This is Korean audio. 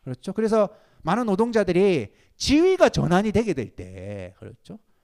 그렇죠. 그래서 많은 노동자들이 지위가 전환이 되게 될 때 그렇죠.